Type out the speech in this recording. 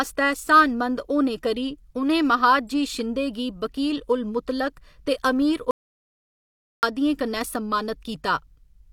आस्तै स्हानमंद होने करी उ'नें महादजी शिंदे गी वकील उल मुतलक ते अमीर उपाधियें कन्नै सम्मानत कीता।